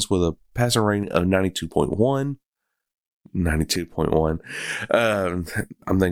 with a passing rating of 92.1. 92.1. Um, I'm